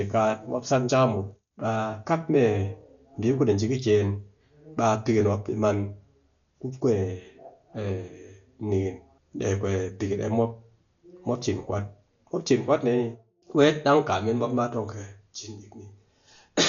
ki kat mop sat jakaam mut, ba a kang mee mbi ku di nji kiken, baa a pikin mop di man ku nikin me pikin em mop di cin kwat, mop cin kwat dee ni weet, ɗang kamin mop baa tong kɨ cin ɗik ni.